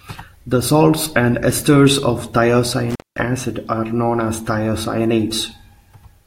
The salts and esters of thiocyanic acid are known as thiocyanates.